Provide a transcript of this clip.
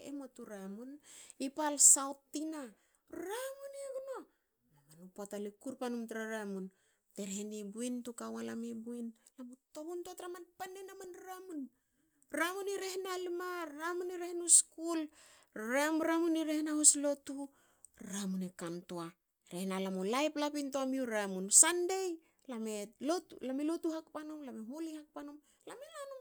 emua tu ramun. I pal saut tina ramun egno. Mamana pota le kurpa num tra ramun te rhe ni buin tu ka walam i buin. tobun toana tra man ramun pan i buin. Ramun i rehna lma. ramun i rehnu skul ramun i rehna hos lotu. ramun e kantoana. rehna lam u laip laip intoa miu ramun. Sandei alam e lotu hakpa num. alam e huli hakpa num. alame lanum